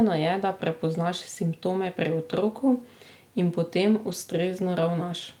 je, da prepoznaš simptome pri otroku in potem ustrezno ravnaš.